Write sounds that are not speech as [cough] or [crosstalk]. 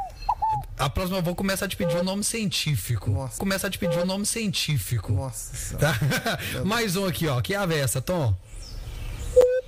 A próxima eu vou começar a te pedir o um nome científico. Nossa. Tá? [laughs] Mais um aqui, ó. Que é a essa, Tom?